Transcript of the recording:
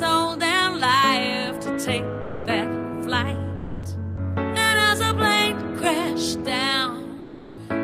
whole damn life to take that flight. And as the plane crashed down,